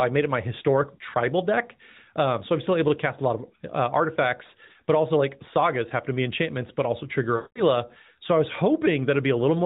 I made it my historic tribal deck, um, so I'm still able to cast a lot of uh, artifacts, but also like sagas happen to be enchantments, but also trigger Alela. So I was hoping that it'd be a little more